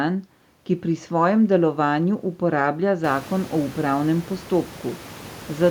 ki pri svojem delovanju uporablja zakon o upravnem postopku,